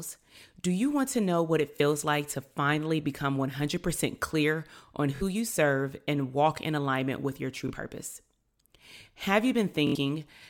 Do you want to know what it feels like to finally become 100% clear on who you serve and walk in alignment with your true purpose? Have you been thinking,